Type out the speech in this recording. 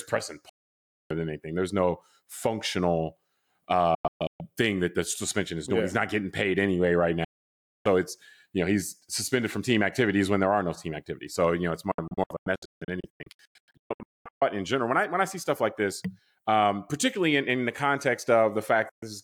pressing than anything. There's no functional uh, thing that the suspension is doing. Yeah. He's not getting paid anyway right now. so it's you know he's suspended from team activities when there are no team activities. So you know it's more of, more of a message than anything. You know, my thought in general when I when I see stuff like this, um, particularly in, in the context of the fact this is